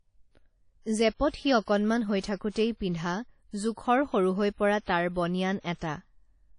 জেপত সি অকণমান হৈ থাকোতেই পিন্ধা জোখৰ সৰু হৈ পৰা তাৰ বনিয়ান এটা